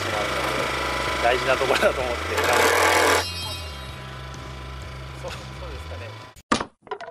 大事なところだと思ってそうそうです